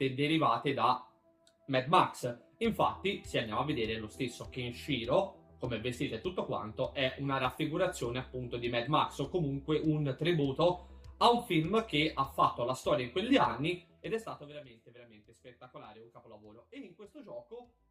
derivate da Mad Max. Infatti, se andiamo a vedere lo stesso Kenshiro, come vestito e tutto quanto, è una raffigurazione appunto di Mad Max o comunque un tributo a un film che ha fatto la storia in quegli anni ed è stato veramente veramente spettacolare, un capolavoro. E in questo gioco,